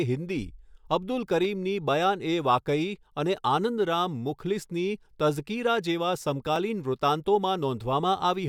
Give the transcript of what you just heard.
હિંદી, અબ્દુલ કરીમની બયાનએ વાકઈ અને આનંદ રામ મુખ્લીસની તઝકીરા જેવા સમકાલીન વૃતાંતોમાં નોંધવામાં આવી